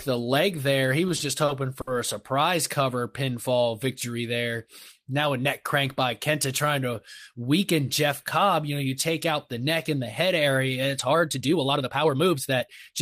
the leg there. He was just hoping for a surprise cover pinfall victory there. Now a neck crank by Kenta trying to weaken Jeff Cobb. You know, you take out the neck and the head area. It's hard to do a lot of the power moves that